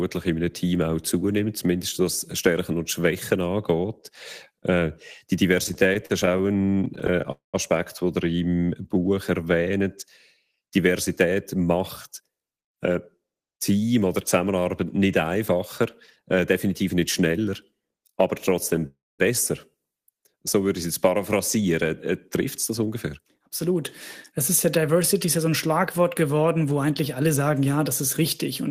in einem Team auch zunimmt, zumindest was Stärken und Schwächen angeht. Äh, die Diversität ist auch ein äh, Aspekt, den ihr im Buch erwähnt. Diversität macht äh, Team oder Zusammenarbeit nicht einfacher, definitiv nicht schneller, aber trotzdem besser. So würde ich es jetzt paraphrasieren. Trifft es das ungefähr? Absolut. Das ist ja Diversity ist ja so ein Schlagwort geworden, wo eigentlich alle sagen, ja, das ist richtig.